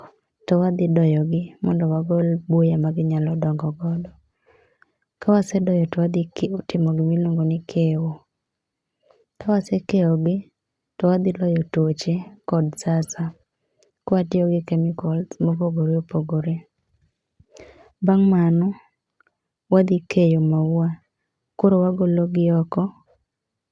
to wadhi doyogi mondo wagol buya ma ginyalo dongo godo. Ka wasedoyogi twadhitimo gimiluongo ni kewo, ka wasekewogi to wadhi loyo tuoche kod ka watiyo kod kemikols mopogore opogore. Bang' mano wadhi keyo maua koro wagologi oko